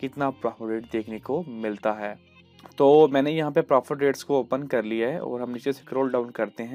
कितना profit rate देखने को मिलता है तो मैंने यहाँ पे प्रॉफिट रेट्स को ओपन कर लिया है और हम नीचे क्रोल डाउन करते हैं